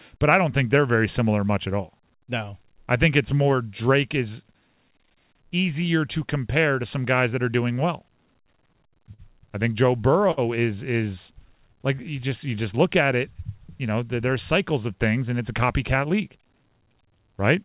but I don't think they're very similar much at all. No, I think it's more Drake is easier to compare to some guys that are doing well. I think Joe Burrow is is like you just you just look at it, you know, there there's cycles of things and it's a copycat league. Right?